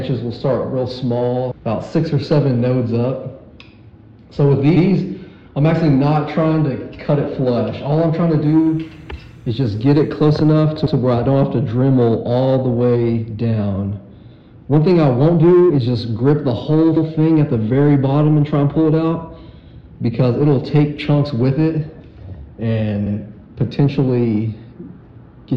will start real small, about six or seven nodes up. So with these, I'm actually not trying to cut it flush. All I'm trying to do is just get it close enough to where I don't have to Dremel all the way down. One thing I won't do is just grip the whole thing at the very bottom and try and pull it out because it'll take chunks with it and potentially get